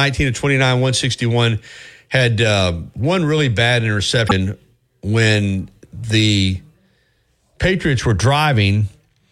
19 to 29, 161. Had uh, one really bad interception when the Patriots were driving